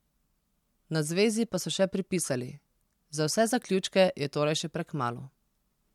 Na zvezi pa so še pripisali: "Za vse zaključke je torej še prekmalu.